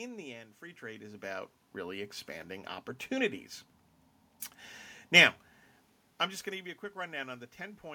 In the end, free trade is about really expanding opportunities. Now, I'm just going to give you a quick rundown on the 10 points